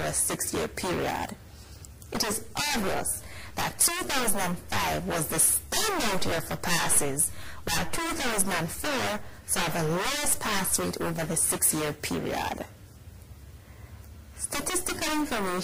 a six-year period. It is obvious that 2005 was the standout year for passes, while 2004 saw the lowest pass rate over the six-year period. Statistical information